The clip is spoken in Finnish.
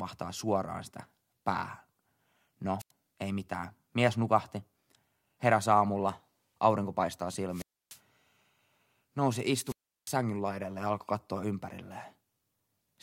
vahtaa suoraan sitä päähän. No, ei mitään. Mies nukahti. Heräsi aamulla. Aurinko paistaa silmiin. Nousi istumaan sängyn laidalle ja alkoi katsoa ympärilleen.